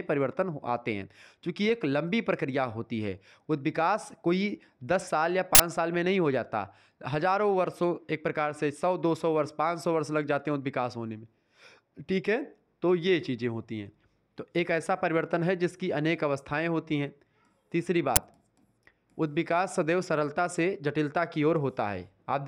परिवर्तन आते हैं क्योंकि एक लंबी प्रक्रिया होती है उद्विकास कोई दस साल या पाँच साल में नहीं हो जाता हजारों वर्षों एक प्रकार से सौ दो सौ वर्ष पाँच सौ वर्ष लग जाते हैं उद्विकास होने में ठीक है तो ये चीज़ें होती हैं तो एक ऐसा परिवर्तन है जिसकी अनेक अवस्थाएँ होती हैं तीसरी बात उद्विकास सदैव सरलता से जटिलता की ओर होता है आप